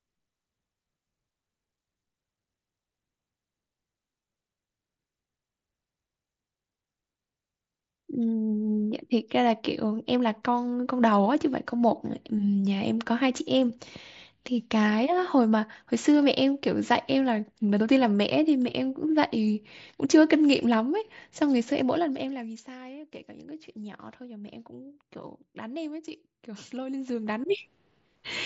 Ừm, Dạ, thiệt ra là kiểu em là con con đầu á chứ không phải con một Ừm, nhà em có hai chị em thì cái đó, hồi mà hồi xưa mẹ em kiểu dạy em là lần đầu tiên là mẹ thì mẹ em cũng dạy cũng chưa có kinh nghiệm lắm ấy xong ngày xưa em mỗi lần mẹ em làm gì sai ấy, kể cả những cái chuyện nhỏ thôi là mẹ em cũng kiểu đánh em ấy chị kiểu lôi lên giường đánh ấy,